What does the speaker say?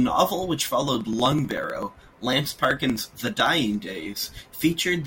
novel which followed "Lungbarrow", Lance Parkin's "The Dying Days", featured